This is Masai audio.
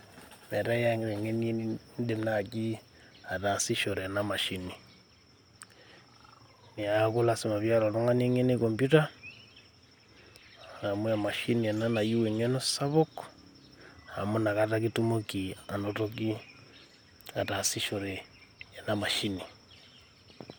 metaa eng`eno nidim naaji ataasishore ena mashini. Niaku lazima pee iyata oltung`ani eng`eno e computer amu emashini ena nayieu eng`eno sapuk amu inakata ake itumoki anotoki ataasishore ena mashini.